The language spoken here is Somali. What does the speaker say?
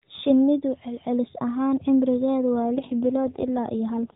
Shinnidu celcelis ahaan cimrigeedu waa lix bilood ilaa hal